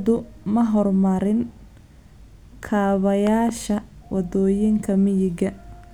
ma horumarin kaabayaasha waddooyinka miyiga.